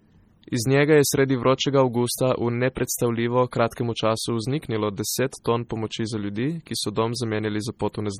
Iz njega je sredi vročega avgusta v nepredstavljivo kratkem času vzniknilo deset ton pomoči za ljudi, ki so dom zamenjali za pot v